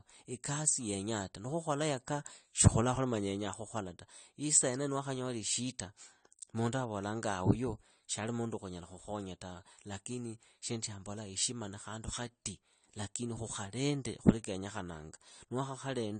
ikasi yenyata nukhukhola yaka khula khuli yenya khukhola ta, isa yeneyo niwakhanyola ishita. mundu avolanga huyu shiali mundu wa khunyala khukhonya tawe, lakini shindu shyambola heshima na khandu khati, lakini khukhalinde khuli kenyekhananga. niwakhakhalinda